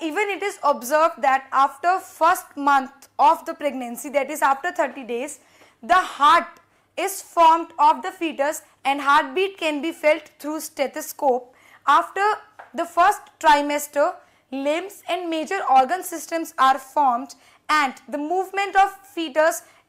even it is observed that after first month of the pregnancy that is after 30 days the heart is formed of the fetus and heartbeat can be felt through stethoscope. After the first trimester limbs and major organ systems are formed and the movement of fetus